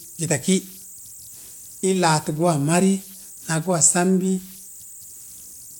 kitaki i laatə gouwa mari naa gouwa sambi.